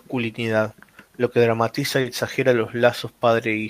masculinidad, lo que dramatiza y exagera los lazos padre-hijo.